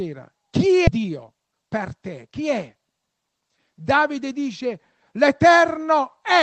sera. Chi Dio per te? Chi è? Davide dice, l'Eterno è.